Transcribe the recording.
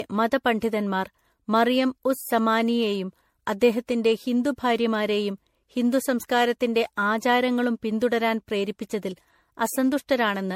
മതപണ്ഡിതന്മാർ മറിയം ഉസ് സമാനിയെയും അദ്ദേഹത്തിൻ്റെ ഹിന്ദു ഭാര്യമാരെയും ഹിന്ദു സംസ്കാരത്തിൻ്റെ ആചാരങ്ങളും പിന്തുടരാൻ പ്രേരിപ്പിച്ചതിൽ അസന്തുഷ്ടരാണെന്ന്